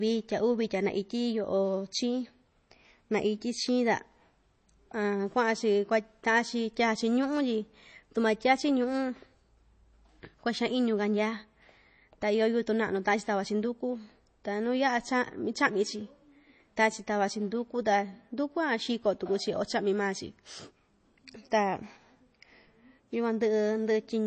vitya uu vitya naityi yoꞌo chiin naityi chiin kuaꞌa‑chi kua taꞌa‑chi tyaa‑chi ñuꞌu tyi tu matya‑chi ñuꞌu kuaxaan iñu kandya ta iyo yukun naꞌnu taꞌan‑chi tava‑chi nduku ta nuu yaꞌa cha ichaꞌmi‑chi taꞌan‑chi tava‑chi nduku ta nduku van xiko tuku‑chi o chaꞌmi maa‑chi ta yukuan ndɨꞌɨ ndɨꞌɨ tyiñu